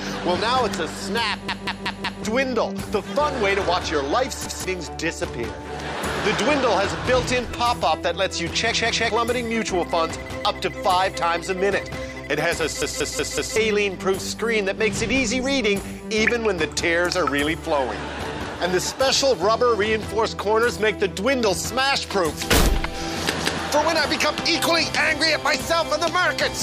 Well, now it's a snap with The Dwindle, the fun way to watch your life savings disappear. The Dwindle has a built-in pop-up that lets you check your plummeting mutual funds up to five times a minute. It has a special saline-proof screen that makes it easy reading even when the tears are really flowing. And the special rubber reinforced corners make the Dwindle smash-proof for when I become equally angry at myself and the markets.